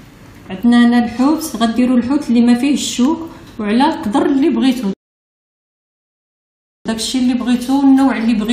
عندنا هنا الحوت غديروا الحوت اللي ما فيه الشوك وعلى قدر اللي بغيتو داكشي اللي بغيتو النوع اللي